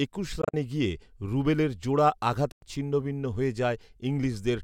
একুশ রানে গিয়ে রুবেলের জোড়া আঘাতে ছিন্নভিন্ন হয়ে যায় ইংলিশদের